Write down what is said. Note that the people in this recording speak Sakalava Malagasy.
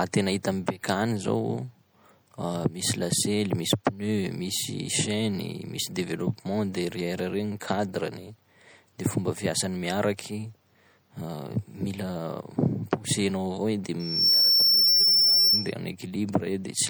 tena hita am' bekany zao: misy lasely, misy pneu, misy chainy, misy développement derrière regny, cadrany. De fomba fiasany miaraky mila poussenao avao i de miaraky mihodiky regny raha regny de en équilibre i de tsy